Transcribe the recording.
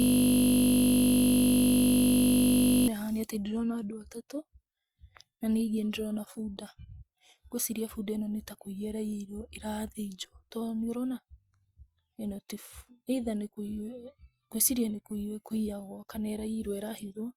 Hihi haha nĩ atĩ ndĩrona andũ atatũ, na ningĩ nĩ ndĩrona bunda. Ngwĩciria bunda ĩno nĩ ta kũiywo ĩraiyirwo ĩrathĩnjwo, to nĩ ũrona, ĩno ti, either nĩ kũiywo, ngwĩciria nĩ kũiywo ĩkũiyagwo kana nĩ ĩraiyirwo ĩrahithwo,